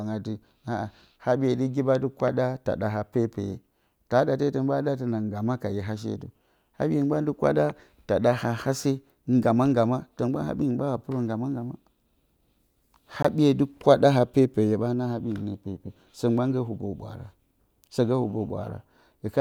bwang atɨ, aa, haɓye dɨ giɓa dɨ kwaɗa taɗaha pepeye, taa ɗate tǝn ɓa ɗa tǝna nggama ka i hashe dǝ. haɓye mgban dɨ kwaɗa taɗaha hase nggama-nggama, tǝ mgban, haɓyingɨn ɓawa pɨrǝ nggama-nggama. ha haɓye dɨ kwaɗa haa pepeye hye ɓa naa haɓyingɨn ne pepe. Sǝ mgban gǝ hubo ɓwaara, sǝ gǝ hubo ɓwaara, hye